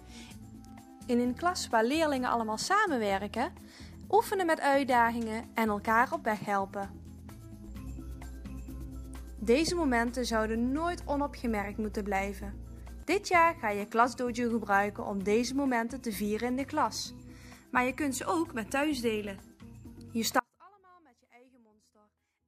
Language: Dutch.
In een klas waar leerlingen allemaal samenwerken, oefenen met uitdagingen en elkaar op weg helpen. Deze momenten zouden nooit onopgemerkt moeten blijven. Dit jaar ga je klasdojo gebruiken om deze momenten te vieren in de klas. Maar je kunt ze ook met thuis delen. Je start